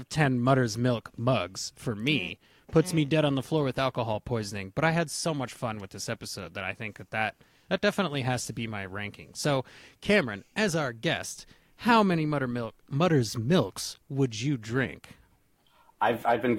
of ten Mudder's Milk mugs for me mm. puts me mm. dead on the floor with alcohol poisoning. But I had so much fun with this episode that I think that that, that definitely has to be my ranking. So, Cameron, as our guest, how many Mudder Milk Mudder's Milks would you drink? I've I've been